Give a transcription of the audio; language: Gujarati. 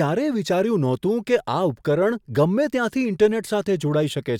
ક્યારેય વિચાર્યું નહોતું કે આ ઉપકરણ ગમે ત્યાંથી ઈન્ટરનેટ સાથે જોડાઈ શકે